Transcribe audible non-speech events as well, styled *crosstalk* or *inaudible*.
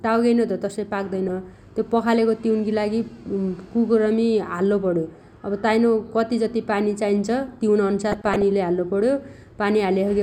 टाउगेइनो त तस्सै पाक्दैन त्यो पखालेगो तिउनगी *noise* लागि कुकरमी हाल्लो पण्यो । अब ताइनो कतिजति पानि चाइन्छ तिउनअनुसार पानि लै हाल्लुपण्यो । पानि हालिसगेपछी